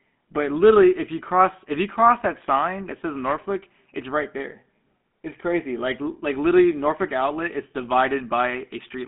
but literally if you cross if you cross that sign that says Norfolk, it's right there. It's crazy. Like like literally Norfolk Outlet is divided by a street